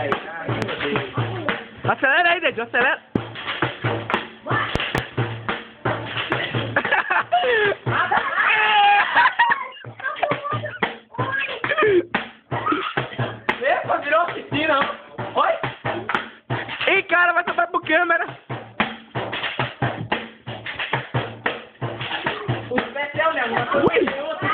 ai. Acelera aí, Dedio, acelera. Porra, virou uma piscina. Oi? Ih, cara, vai tapar pro câmera. O pé é o negócio. Né, Ui!